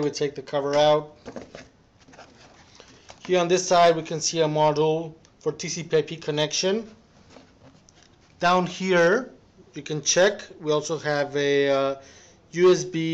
we take the cover out. Here on this side we can see a module for TCP/IP connection. Down here you can check. We also have a uh, USB